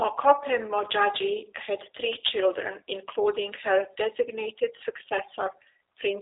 Mokope Modjadji had three children, including her designated successor,